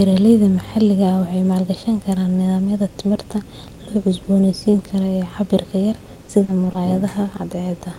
Beeralayda maxalliga ah waxay maalgashi karaan nidaamyada tamarta la cusboonaysiin karo ee cabbirka yar sida muraayadaha cadceedda.